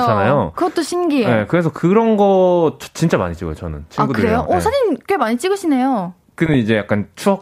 많잖아요. 그것도 신기해. 네, 그래서 그런 거 진짜 많이 찍어요, 저는. 친구들이 아, 그래요? 어, 네. 어, 사진 꽤 많이 찍으시네요. 근데 이제 약간